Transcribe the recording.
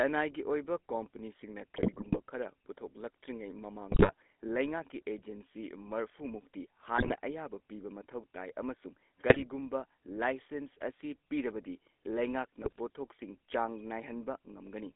ꯂꯅꯥꯏꯒꯤ ꯑꯣꯏꯕ ꯀꯝꯄꯅꯤꯁꯤꯡꯅ ꯀꯔꯤꯒꯨꯝꯕ ꯈꯔ ꯄꯨꯊꯣꯛꯂꯛꯇ꯭ꯔꯤꯉꯩ ꯃꯃꯥꯡꯗ ꯂꯩꯉꯥꯛꯀꯤ ꯑꯦꯖꯦꯟꯁꯤ ꯃꯔꯐꯨ ꯃꯨꯛꯇꯤ ꯍꯥꯟꯅ ꯑꯌꯥꯕ ꯄꯤꯕ ꯃꯊꯧ ꯇꯥꯏ ꯑꯃꯁꯨꯡ, ꯀꯔꯤꯒꯨꯝꯕ ꯂꯥꯏꯁꯦꯟꯁ ꯑꯁꯤ ꯄꯤꯔꯕꯗꯤ, ꯂꯩꯉꯥꯛꯅ ꯄꯣꯠꯊꯣꯛꯁꯤꯡ ꯆꯥꯡ ꯅꯥꯏꯍꯟꯕ ꯉꯝꯒꯅꯤ꯫